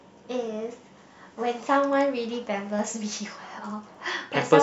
if when someone really pampers me well when